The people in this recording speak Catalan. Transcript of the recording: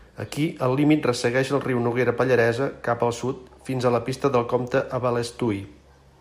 Aquí, el límit ressegueix el riu Noguera Pallaresa cap al sud fins a la pista del Compte a Balestui.